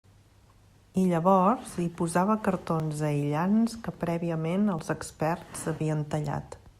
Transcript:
I llavors, hi posava cartons aïllants que prèviament els experts havien tallat.